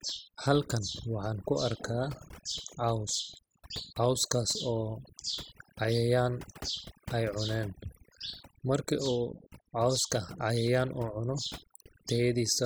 Halkan wxaan ku arkaa caws, caws kaas oo cayayaan ay cuneen ,marki uu cawska cayayaan cuno tayadiisa